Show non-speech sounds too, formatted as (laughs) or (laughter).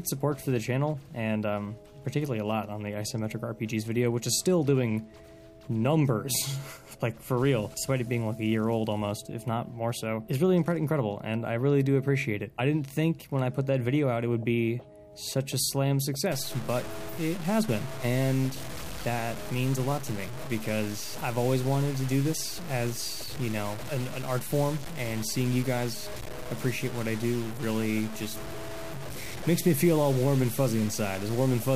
support for the channel, and um, particularly a lot on the Isometric RPGs video, which is still doing numbers. (laughs) like for real, despite it being like a year old almost, if not more so, is really incredible, and I really do appreciate it. I didn't think when I put that video out it would be such a slam success, but it has been, and that means a lot to me because I've always wanted to do this as, you know, an, an art form, and seeing you guys appreciate what I do really just makes me feel all warm and fuzzy inside, as warm and fuzzy